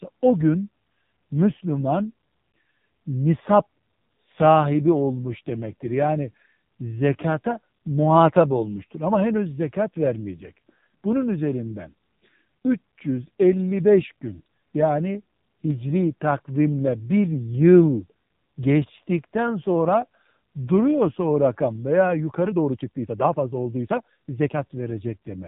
o gün Müslüman nisap sahibi olmuş demektir. Yani zekata muhatap olmuştur ama henüz zekat vermeyecek. Bunun üzerinden 355 gün yani hicri takvimle bir yıl geçtikten sonra duruyorsa o rakam veya yukarı doğru çıktıysa daha fazla olduysa zekat verecek